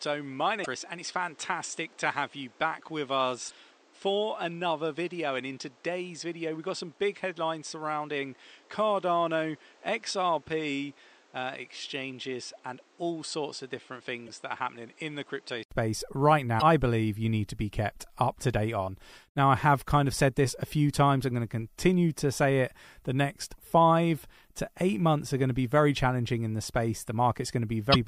My Chris, and it's fantastic to have you back with us for another video. And in today's video, we've got some big headlines surrounding Cardano, XRP, uh, exchanges, and all sorts of different things that are happening in the crypto space right now I believe you need to be kept up to date on. Now, I have kind of said this a few times. I'm going to continue to say it. The next five to eight months are going to be very challenging in the space. The market's going to be very people